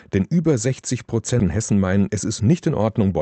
denn über 60 Prozent Hessen meinen, es ist nicht in Ordnung,